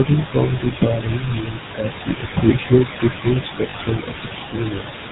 from the bottom means that you appreciate the full spectrum of experience.